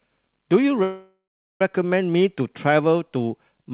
do you recommend me to travel to